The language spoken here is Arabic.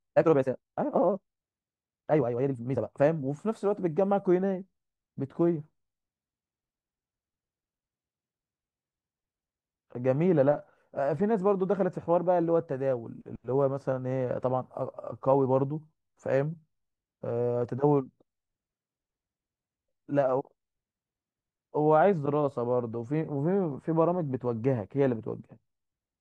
لعبت ربع ساعه ايوه اه اه ايوه ايوه هي دي الميزه بقى فاهم وفي نفس الوقت بتجمع كوينات بتكوين جميله لا آه، في ناس برضو دخلت في حوار بقى اللي هو التداول اللي هو مثلا ايه طبعا أ- أ- قوي برضو فاهم آه تداول لا هو هو عايز دراسه برضو وفي وفي في برامج بتوجهك هي اللي بتوجهك